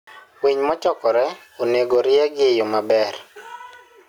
winy machokore onego orie gi eyo maber.